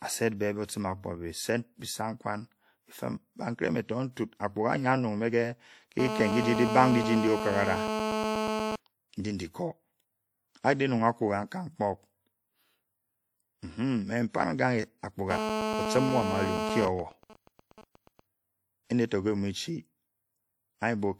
netur nka muchi anyo bor